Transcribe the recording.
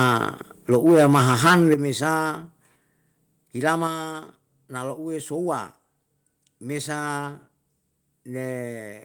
louwe ama hahan remesa ilama na lou uwe souwa, mesa ne